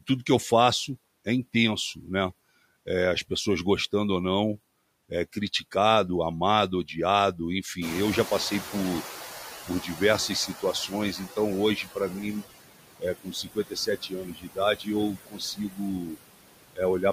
tudo que eu faço é intenso, né? É, as pessoas gostando ou não, é, criticado, amado, odiado, enfim, eu já passei por, por diversas situações, então hoje, para mim, é, com 57 anos de idade, eu consigo é, olhar